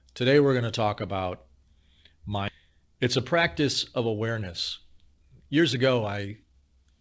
Today, we're going to talk about mindfulness. It's a practice of awareness. Years ago, I